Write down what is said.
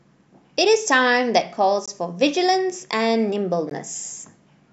it is a time that calls for vigilance and nimbleness